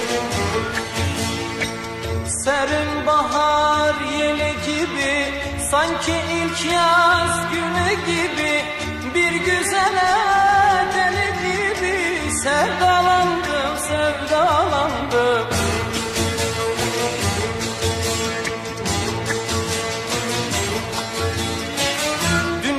Serin bahar yeli gibi sanki ilk yaz bir güzele deli gibi sevdalandım sevdalandım